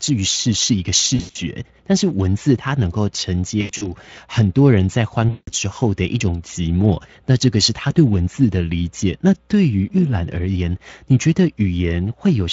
至于是是一个视觉，但是文字它能够承接住很多人在欢之后的一种寂寞。那这个是他对文字的理解。那对于玉兰而言，你觉得语言会有